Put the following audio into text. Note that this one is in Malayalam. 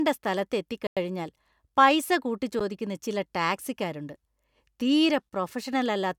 സ്ഥലത്ത് എത്തിക്കഴിഞ്ഞാൽ പൈസ കൂട്ടിച്ചോദിക്കുന്ന ചില ടാക്സിക്കാരുണ്ട്. തീരെ പ്രൊഫെഷണൽ അല്ലാത്ത